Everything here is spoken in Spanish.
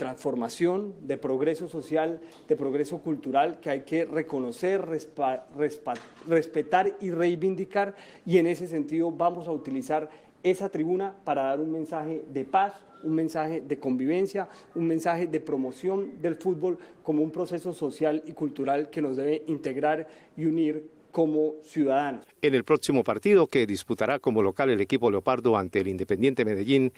transformación, de progreso social, de progreso cultural que hay que reconocer, respetar y reivindicar y en ese sentido vamos a utilizar esa tribuna para dar un mensaje de paz, un mensaje de convivencia, un mensaje de promoción del fútbol como un proceso social y cultural que nos debe integrar y unir como ciudadanos. En el próximo partido que disputará como local el equipo Leopardo ante el Independiente Medellín,